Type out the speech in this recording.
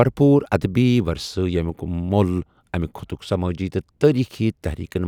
برپوٗر ادبی ورثہٕ ییٚمِیُک مۄل امہِ خٕطک سمٲجی تہٕ تٲریٖخی تحریٖکن